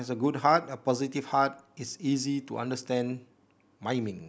has a good heart a positive heart it's easy to understand miming